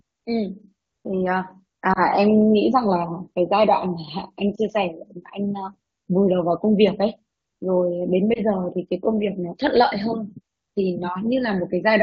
ừ. Thì à, à, em nghĩ rằng là cái giai đoạn mà anh chia sẻ mà anh à, vùi đầu vào công việc ấy, rồi đến bây giờ thì cái công việc nó thuận lợi hơn, thì nó như là một cái giai